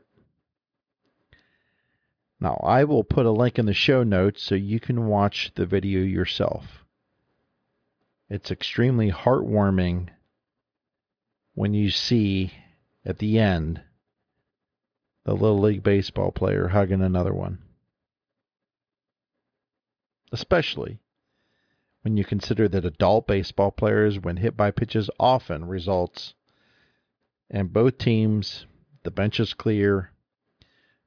Now, I will put a link in the show notes so you can watch the video yourself. It's extremely heartwarming when you see at the end the little league baseball player hugging another one. Especially when you consider that adult baseball players, when hit by pitches, often results. And both teams, the bench is clear,